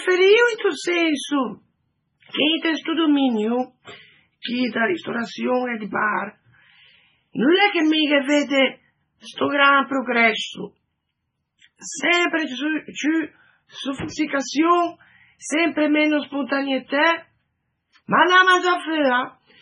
preferio into senso che inte sto dominio chì da ristoraçion e di bar no l'é che mi ghe vedde sto gran progresso: sempre ciù sofisticaçion, sempre meno spontanietæ, ma anâ à mangiâ feua